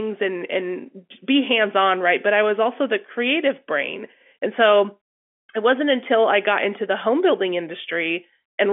and and be hands on right but i was also the creative brain and so it wasn't until i got into the home building industry and